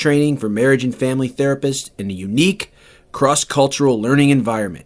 training for marriage and family therapists in a unique cross cultural learning environment.